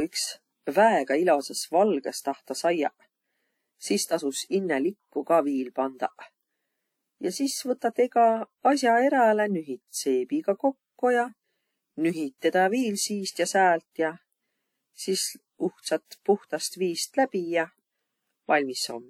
iks väega ilosas valgõs tahta saiaq, sis tasus inne likku ka viil pandaq. Ja sis võtat egä as'a eräle, nühit seebiga kokko ja. Nühit tedä viil siist ja säält ja. Sis uhtsat puhtast viist läbi ja valmis omgi.